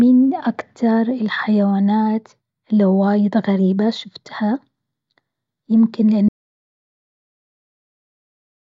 من أكتر الحيوانات اللي واجد غريبة شفتها، يمكن لأن البلاد